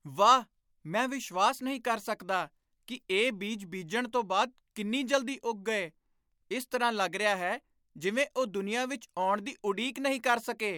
ਵਾਹ, ਮੈਂ ਵਿਸ਼ਵਾਸ ਨਹੀਂ ਕਰ ਸਕਦਾ ਕਿ ਇਹ ਬੀਜ ਬੀਜਣ ਤੋਂ ਬਾਅਦ ਕਿੰਨੀ ਜਲਦੀ ਉੱਘ ਗਏ। ਇਸ ਤਰ੍ਹਾਂ ਲੱਗ ਰਿਹਾ ਹੈ ਜਿਵੇਂ ਉਹ ਦੁਨੀਆ ਵਿੱਚ ਆਉਣ ਦੀ ਉਡੀਕ ਨਹੀਂ ਕਰ ਸਕੇ!